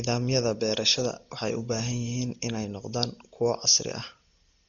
Nidaamyada beerashada waxay u baahan yihiin inay noqdaan kuwo casri ah.